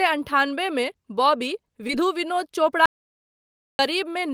अन्ठान्बेमे Bobby Vidhu Vinod चोपड़ाक 'करीब'मे